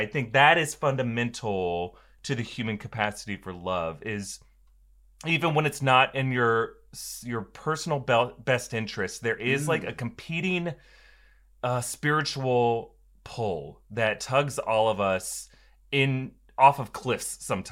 I think that is fundamental to the human capacity for love is even when it's not in your your personal best interest there is mm. like a competing a spiritual pull that tugs all of us in off of cliffs